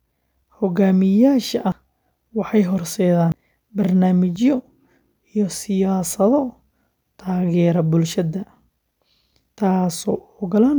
hoggaamiyayaasha waxay horseedaan barnaamijyo iyo siyaasado taageera barashada, taasoo u oggolaanaysa